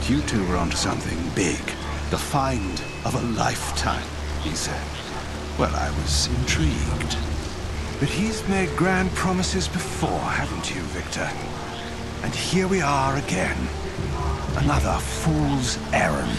that you two were onto something big, the find of a lifetime, he said, well, I was intrigued. But he's made grand promises before, haven't you, Victor? And here we are again. Another fool's errand.